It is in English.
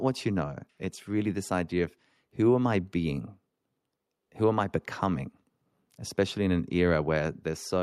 what you know, it's really this idea of who am I being? Who am I becoming? Especially in an era where there's so